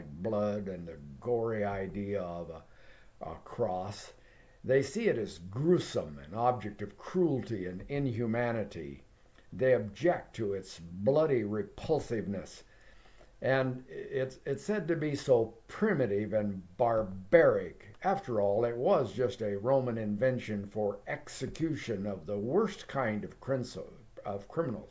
blood and the gory idea of a, a cross. They see it as gruesome, an object of cruelty and inhumanity. They object to its bloody repulsiveness. And it's, it's said to be so primitive and barbaric. After all, it was just a Roman invention for execution of the worst kind of, of criminals.